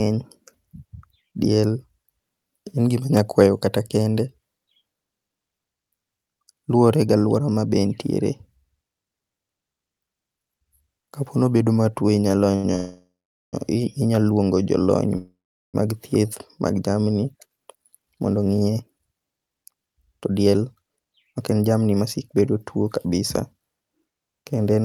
diel en gima nyalo kwayo kata kende luore gi aluora ma be en tiere, ka po ni obedo matuo inyalo luongo jolony mag thieth mag jamni mondo ongi'ye, to diel ok en jamni masik bedo matuo kabisa, kendo en